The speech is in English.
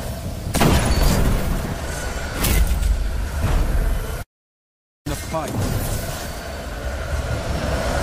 the fight.